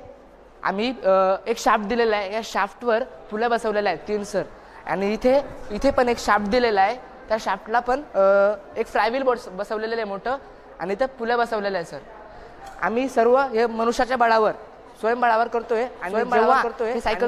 आम्ही एक शाफ्ट दिलेला आहे या शाफ्टवर फुलं बसवलेलं आहेत तीन सर आणि इथे इथे पण एक शाफ्ट दिलेला आहे त्या शाफ्टला पण एक फ्लायव्हील बोर्ड बसवलेलं आहे मोठं आणि त्या पुलं बसवलेलं आहे सर आम्ही सर्व हे मनुष्याच्या बळावर स्वयंबळावर करतो आहे आणि जेव्हा हे सायकलचं